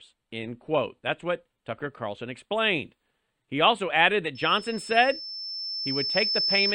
end quote. That's what Tucker Carlson explained. He also added that Johnson said he would take the payment